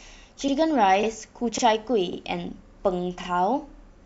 Chicken Rice Ku Chai Kuih and Png Tao